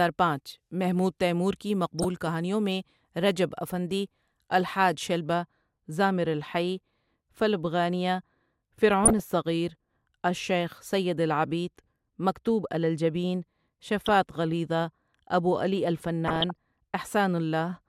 پانچ Mahmoud Taymour کی مقبول کہانیوں میں رجب افندی، الحاج شلبۃ، زامر الحي، فلب غانيۃ، فرعون الصغير، الشيخ سيد العبيط، مكتوب علی الجبين، شفاۃ غليظۃ، أبو علی الفنان، إحسان للہ